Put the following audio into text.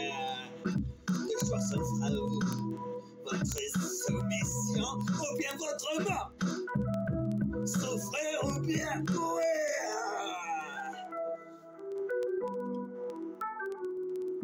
Le choix s'offre à vous, votre soumission ou bien votre mort. Souffrez ou bien mourir.